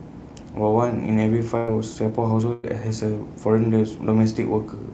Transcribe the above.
about one in every five or Singapore households has A foreign domestic worker